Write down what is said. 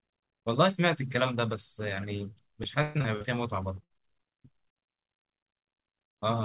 والله سمعت الكلام ده بس يعني مش حاسس ان هيبقى فيها متعة برضه اه